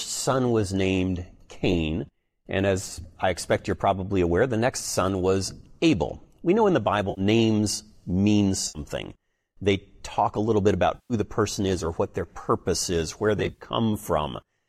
son was named Cain. And as I expect you're probably aware, the next son was Abel we know in the Bible names mean something. They talk a little bit about the person is or what their purpose is, where they've come from.